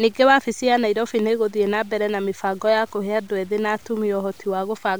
Ningĩ wabici ya Nairobi nĩ ĩgũthiĩ na mbere na mĩbango ya kũhe andũ ethĩ na atumia ũhoti wa kũbanga